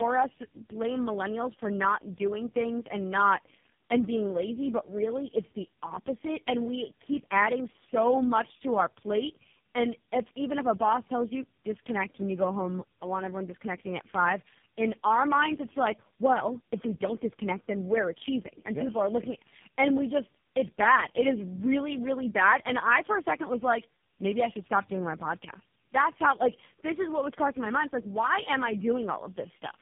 us blame millennials for not doing things and not and being lazy, but really it's the opposite. And we keep adding so much to our plate. And if even if a boss tells you disconnect when you go home, I want everyone disconnecting at five. In our minds, it's like, well, if we don't disconnect, then we're achieving, and yeah. people are looking, at, and we just, it's bad. It is really, really bad. And I for a second was like, maybe I should stop doing my podcast. That's how like this is what was crossing my mind. It's like, why am I doing all of this stuff?